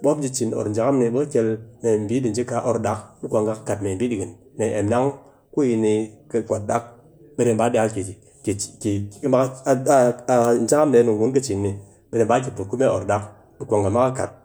mopɗi cin or jakam ni ɓe kɨ kel bii ɗi ji kaa or dak ɓe kwa ngha kɨ kat mee bii ɗikin, mee emnang mop ku yi n kɨ kwat dak, be di ba iya ki a jakam dee ni ku kun kɨ cin ɓe ɗi ba ki put ku mee or dak, ɓe kwa ngha ma kɨ kat